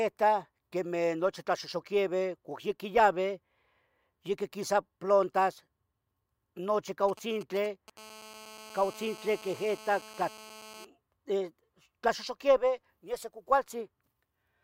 tequehetah, quemeh nochi tlaxoxoquivi, uoc yaquiyavi ya quihquisah plantas nochi coutzintle, causintli quehetah tlaxoxoquivi y eso cocualtzin